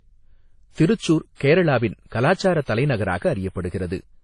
திருச்சூா் கேரளாவின் கலாச்சார தலைநகராக அறியப்படுகிறது.